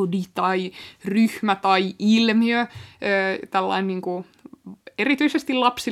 tai ryhmä tai ilmiö, ö, tällainen niin kuin erityisesti lapsille,